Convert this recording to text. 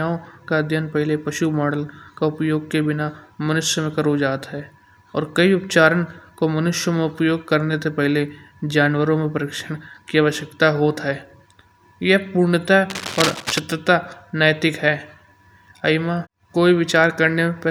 का अध्ययन पहले पशु मॉडल का उपयोग के बिना मनुष्य मा करो जात है। और कई उच्चारण को मनुष्य में उपयोग करने से पहले जनवरों में परीक्षण की आवश्यकता होता है। यह पूर्णता और सतत नैतिक है इमा कोई विचार करने पर